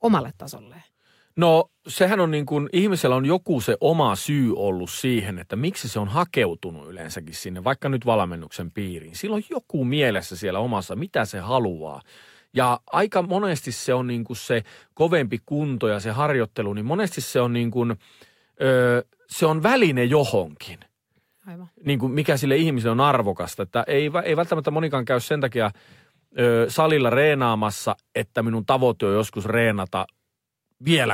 omalle tasolleen. No sehän on niin kuin, ihmisellä on joku se oma syy ollut siihen, että miksi se on hakeutunut yleensäkin sinne, vaikka nyt valmennuksen piiriin. Sillä on joku mielessä siellä omassa, mitä se haluaa. Ja aika monesti se on niin kuin se kovempi kunto ja se harjoittelu, niin monesti se on niin kuin, öö, se on väline johonkin. Aivan. Niin kuin mikä sille ihmiselle on arvokasta. Että ei, ei välttämättä monikaan käy sen takia salilla reenaamassa, että minun tavoite on joskus reenata – vielä